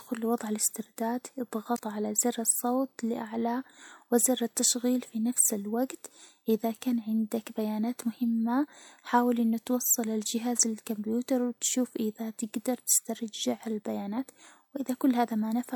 لوضع الإسترداد، إضغط على زر الصوت للأعلى وزر التشغيل في نفس الوجت، إذا كان عندك بيانات مهمة، حاول إنه توصل لجهاز الكمبيوتر، وتشوف إذا تجدر تسترجع البيانات، وإذا كل هذا ما نفع